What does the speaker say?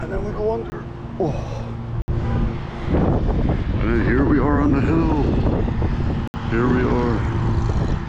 And then we go under. Oh. And then here we are on the hill. Here we are.